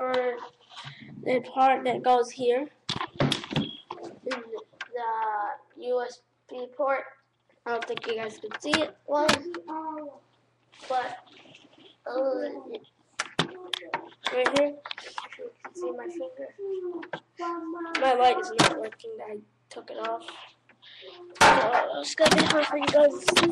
the part that goes here the USB port. I don't think you guys can see it well, but uh, right here, you can see my finger. My light is not working. I took it off. So I'm just gonna be hard for you guys to